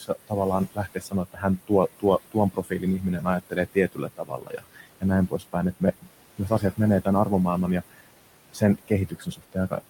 tavallaan lähteä sanoa, että hän tuo, tuo, tuon profiilin ihminen ajattelee tietyllä tavalla ja, ja näin poispäin. Että me, myös asiat menee tämän arvomaailman ja sen kehityksen suhteen aika